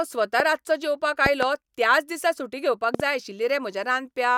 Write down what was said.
स्वता रातचो जेवपाक आयलो त्याच दिसा सुटी घेवपाक जाय आशिल्ली रे म्हज्या रांदप्याक?